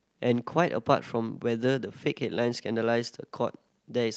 and quite apart from whether the fake headlines scandalise the Court there is